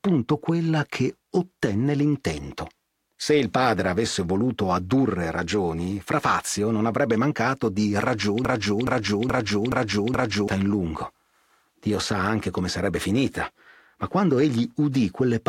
appunto quella che ottenne l'intento. Se il padre avesse voluto addurre ragioni, Fra Fazio non avrebbe mancato di ragioni andata in lungo. Dio sa anche come sarebbe finita. Ma quando egli udì quelle